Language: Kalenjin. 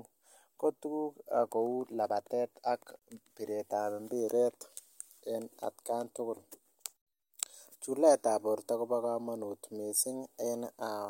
ko tukuk kouu labatet ak mpitet en atkan tugul. Chuletab borto kobo kamanut missing en